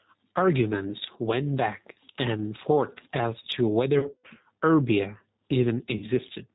Arguments went back and forth as to whether erbia even existed.